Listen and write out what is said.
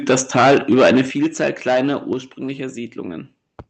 das Tal über eine Vielzahl kleiner, ursprünglicher Siedlungen.